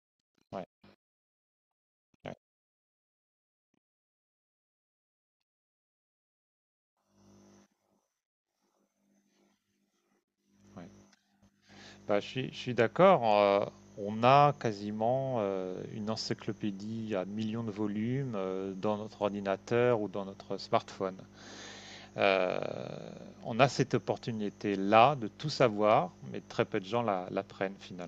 oui, oui. oui. Bah, je suis, je suis d'accord. euh, on a quasiment euh, une encyclopédie à millions de volumes euh, dans notre ordinateur ou dans notre smartphone. Euh, on a cette opportunité-là de tout savoir, mais très peu de gens la, la prennent finalement.